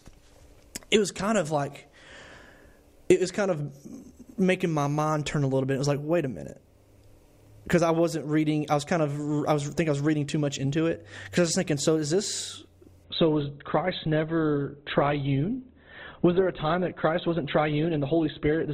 it was kind of like it was kind of making my mind turn a little bit. It was like, wait a minute. Because I wasn't reading, I was kind of, I was think I was reading too much into it. Because I was thinking, so is this, so was Christ never triune? Was there a time that Christ wasn't triune and the Holy Spirit, this